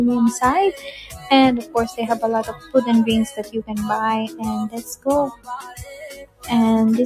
premium side. And of course, they have a lot of food and drinks that you can buy and let's go. And this